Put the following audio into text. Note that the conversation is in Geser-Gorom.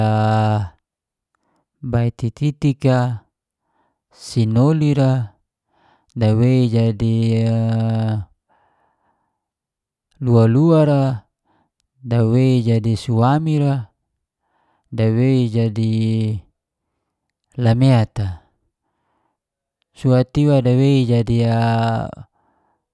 a bai titik a. sinoli ra, dawei jadi lua-lua ra, dawei jadi suami ra, dawei jadi lamet a. Suat iwa dawei jadi a